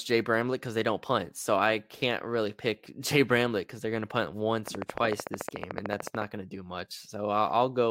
Jay Bramlett because they don't punt. So I can't really pick Jay Bramlett because they're going to punt once or twice this game, and that's not going to do much. So I'll, I'll, go